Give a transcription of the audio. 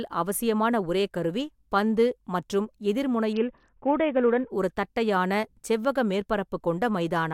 அவசியமான ஒரே கருவி பந்து மற்றும் எதிர் முனையில் கூடைகளுடன் ஒரு தட்டையான, செவ்வக மேற்பரப்பு கொண்ட மைதானம்.